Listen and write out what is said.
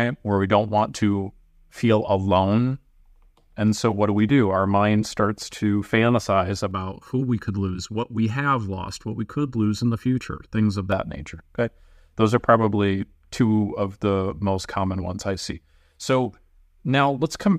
right where we don't want to feel alone and so what do we do our mind starts to fantasize about who we could lose what we have lost what we could lose in the future things of that nature okay those are probably two of the most common ones I see. So now let's